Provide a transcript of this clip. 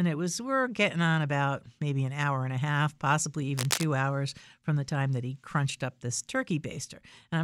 it was we're getting on about maybe an hour and a half, possibly even two hours from the time that he crunched up this turkey baster. And I'm